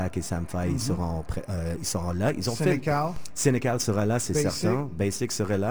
et Sam ils mm-hmm. seront, euh, ils seront là. Ils ont Sénécal. Sénécal sera là, c'est certain. Basic serait là,